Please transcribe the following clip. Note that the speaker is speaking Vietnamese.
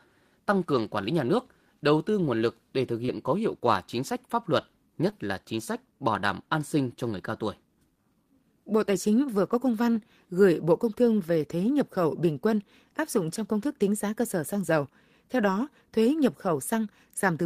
tăng cường quản lý nhà nước, đầu tư nguồn lực để thực hiện có hiệu quả chính sách pháp luật, nhất là chính sách bảo đảm an sinh cho người cao tuổi. Bộ Tài chính vừa có công văn gửi Bộ Công Thương về thuế nhập khẩu bình quân áp dụng trong công thức tính giá cơ sở xăng dầu. Theo đó, thuế nhập khẩu xăng giảm từ